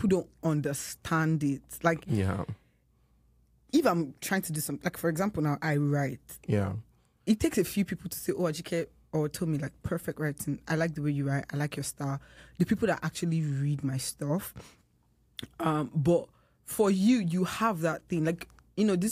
don't understand it? Like, yeah. If I'm trying to do something, like for example, now I write. Yeah. It takes a few people to say, "Oh, Ajike or tell me like perfect writing. I like the way you write. I like your style." The people that actually read my stuff, um, but for you, you have that thing. Like you know, these